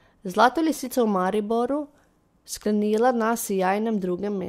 Zlato lisico v Mariboru sklenila na sijajnem drugem